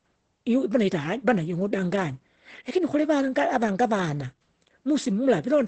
i- vona itaha bana jikudanganya, lakini kulivalanga avange avana, musimu mula jilonda